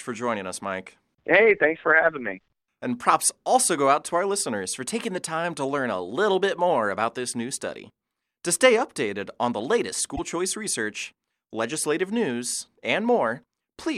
for joining us, Mike. Hey, thanks for having me. And props also go out to our listeners for taking the time to learn a little bit more about this new study. To stay updated on the latest school choice research, legislative news, and more, please